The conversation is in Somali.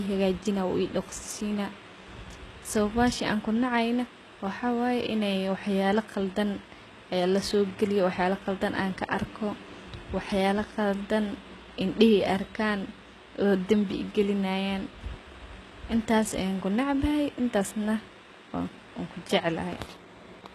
waxaan kunebcahay waxyaba qaldan lasogaliyaah, indihi arkan dambi kugalayan, intas ayan kunebcahay intas na wankujeclhy.